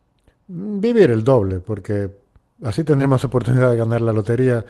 Mm, Vivir el doble, porque así tendré más oportunidad de ganar la lotería,